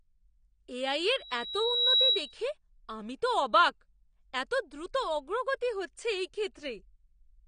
AI এর এত উন্নতি দেখে আমি তো অবাক! এত দ্রুত অগ্রগতি হচ্ছে এই ক্ষেত্রে!